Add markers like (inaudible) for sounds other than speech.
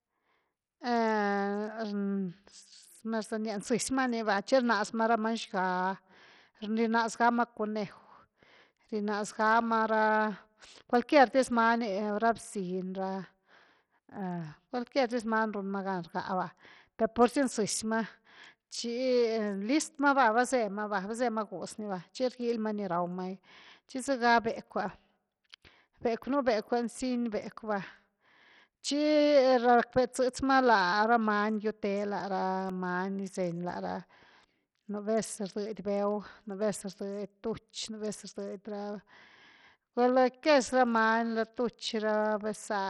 (hesitation) (unintelligible) merzaâ niaa’ nz’zyma niva chii’ rnazma ra maany xgaa’ rinaaz gaamá cuneju rynazgama rah cualquier diz maany ra bziny ra (hesitation) cualquier diz maany runma gan rgava per purzi z>zyma chi listmava vacema-vacema guzniva chi rgylyma ni raumay chi z>zygaa’ beku’a, beku’ nu beku’ ziny beku’va chi rakve s>sma la ra maangy guiutee la raa’ b>zeny, nu vez r>d>y beu, nu vez r>d>y túchy, nu vez r>d>y ra lo que es ra maany ra túchy, ra beezâby,